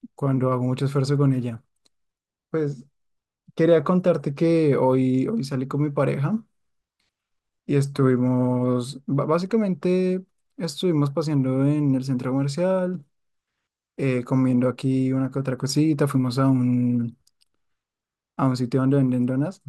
cuando hago mucho esfuerzo con ella. Pues quería contarte que hoy, hoy salí con mi pareja y estuvimos, ba- básicamente estuvimos paseando en el centro comercial, eh, comiendo aquí una que otra cosita, fuimos a un, a un sitio donde venden donas,